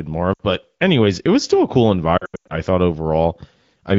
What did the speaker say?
more of. But, anyways, it was still a cool environment, I thought overall. I